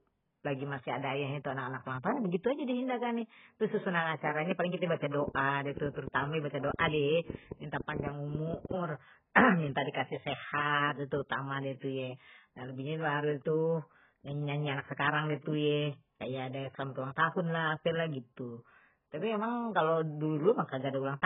lagi masih ada ayahnya itu anak-anak ulang tahunnya begitu aja dihindarkan nih terus susunan acara ini paling kita baca doa, dan terutama baca doa deh minta panjang umur minta dikasih sehat itu utama dia baru tuh yang nyanyi anak sekarang lihat tuh ye kayak ada selamat tahun lah ape lah gitu tapi emang kalau dulu dulu emang enggak ada ulang